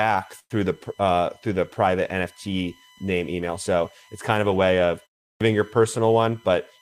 back through the uh, through the private NFT name email. So it's kind of a way of giving your personal one, but